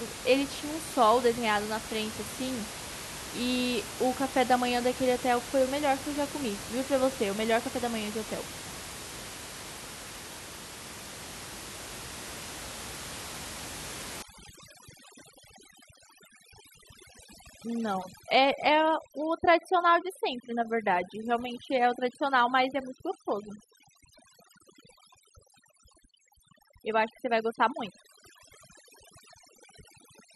um- Ele tinha um sol desenhado na frente assim. E o café da manhã daquele hotel foi o melhor que eu já comi. Viu pra você, o melhor café da manhã de hotel. Não, é, é o tradicional de sempre, na verdade. Realmente é o tradicional, mas é muito gostoso. Eu acho que você vai gostar muito.